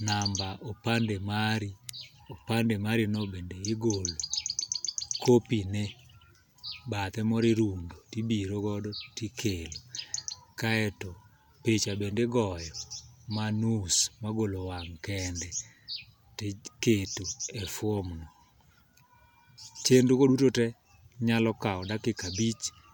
namba opande mari, opande marino be igolo kopine, bathe moro irundo tibirogodo tikelo kaeto picha bende igoyo manus magolo wang' kende tiketo e fuom no. Chenrogo duto te nyalo kawo dakika abich